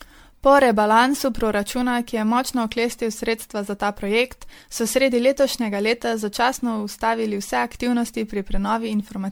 Po rebalansu proračuna, ki je močno oklestil sredstva za ta projekt, so sredi letošnjega leta začasno ustavili vse aktivnosti pri prenovi